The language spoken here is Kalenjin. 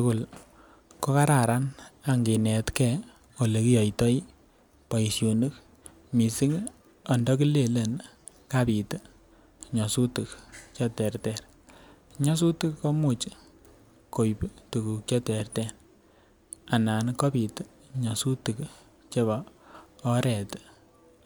ko kararan ankinetgee olekiyoito boishonik missing ando kilele kapit nyosutik cheterter. Nyosutik komuch koib tukuk cheterter ana kopit nyosutik chebo oret